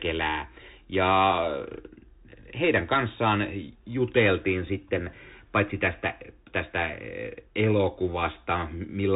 Kerkelää. Ja heidän kanssaan juteltiin sitten paitsi tästä, tästä elokuvasta,